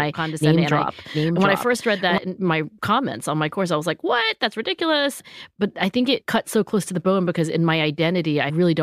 condescending and I name drop. And when I first read that in my comments on my course, I was like, what? That's ridiculous. But I think it cuts so close to the bone because in my identity, I really